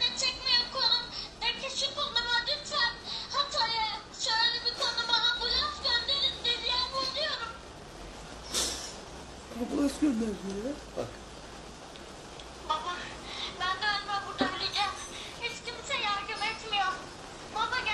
Kapı nasıl gönderdi ya? Bak.